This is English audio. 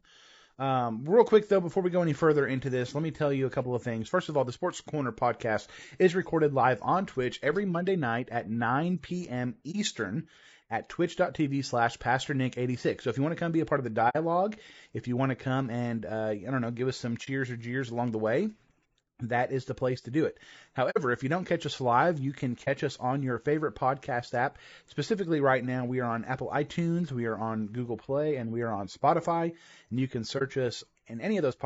Um, real quick, though, before we go any further into this, let me tell you a couple of things. First of all, the Sports Corner podcast is recorded live on Twitch every Monday night at 9 p.m. Eastern at twitch.tv slash pastornick86. So if you want to come be a part of the dialogue, if you want to come and, uh, I don't know, give us some cheers or jeers along the way, that is the place to do it. However, if you don't catch us live, you can catch us on your favorite podcast app. Specifically, right now, we are on Apple iTunes, we are on Google Play, and we are on Spotify. And you can search us in any of those